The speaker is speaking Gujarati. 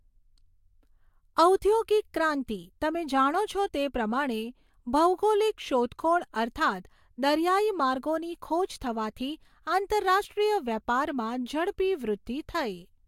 ઔધોગિક ક્રાંતિ, તમે જાણો છો તે પ્રમાણે, ભૌગોલિક શોધખોળ અર્થાત્ દરિયાઈ માર્ગોની ખોજ થવાથી આંતરરાષ્ટ્રિય વ્યાપારમાં ઝડપી વૃદ્ધિ થઈ.